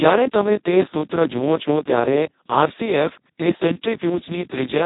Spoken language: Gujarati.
જ્યારે તમે તે સૂત્ર જુઓ છો ત્યારે આરસીએફ એ સેન્ટ્રીફ઼યુજની ત્રિજ્યા